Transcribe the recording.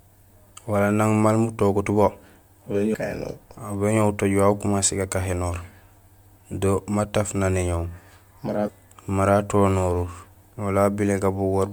wala nang maal mutogut bo, aw béñoow utooj wawu ukumasé gakahénol do mataf naan éñoow mara atonorut wala abilé gabugoor